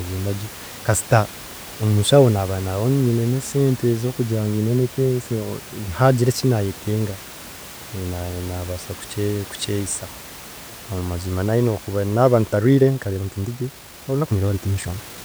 rwagyendagye kasita omuushaho naaba naho nyinemu esente ez'okugira ngu in any case haagira ekinaayetenga, naanye naabaasa kukye kukyehisaho aho maziima nahinookuba naaba ntarwire, nkareeba nti ndigye, orunaku niruba rutiine shonga.